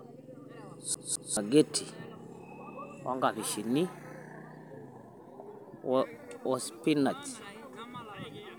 spagheti oonkapishini oo spinash,